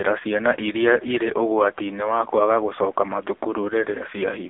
ciana irĩa irĩ ũgwatiinĩ wa kwaga gũcoka mathukuru rĩrĩa